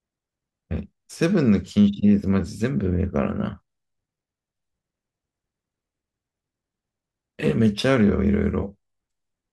はい。セブンの金シリーズ、まず全部上からな。え、めっちゃあるよ、いろいろ。